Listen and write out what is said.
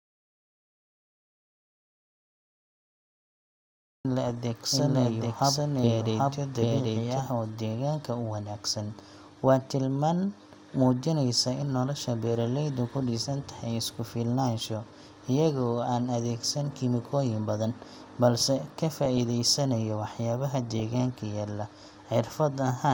la adeegsanayo hab beereedyo dabiici ah oo deegaanka u wanaagsan. Waa tilmaan muujinaysa in nolosha beeraleydu ku dhisan tahay isku-filnaansho iyaga oo aan adeegsan kiimikooyin badan, balse ka faa’iideysanaya waxyaabaha deegaanka yaalla. Xirfad ahaan,